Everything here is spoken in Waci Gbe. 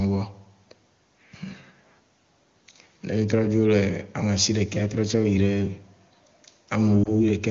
gbɔ. Ne trɔ dzo lé amashiɖekɛ a trɔ tsɔ yi ɖé amewo, ekeme